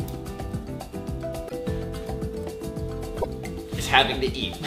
Is having to eat.